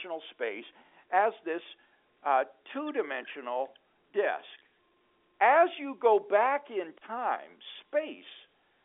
space as this uh, two dimensional disk. As you go back in time, space